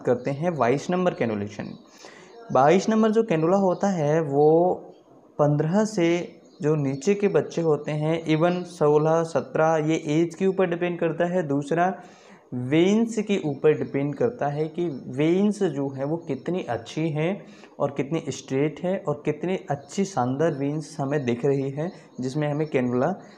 करते हैं बाईस नंबर कैनुलेशन बाईस नंबर जो कैनुला होता है वो पंद्रह से जो नीचे के बच्चे होते हैं इवन सोलह सत्रह ये एज के ऊपर डिपेंड करता है दूसरा वेन्स के ऊपर डिपेंड करता है कि वेन्स जो है वो कितनी अच्छी हैं और कितनी स्ट्रेट है और कितनी अच्छी शानदार वेन्स हमें दिख रही है जिसमें हमें कैनवला